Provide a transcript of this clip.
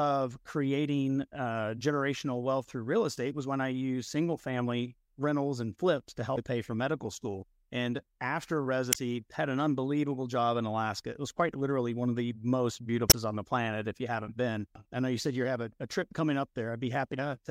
of creating uh, generational wealth through real estate was when I used single family rentals and flips to help pay for medical school. And after residency, had an unbelievable job in Alaska. It was quite literally one of the most beautiful on the planet if you haven't been. I know you said you have a, a trip coming up there. I'd be happy to, to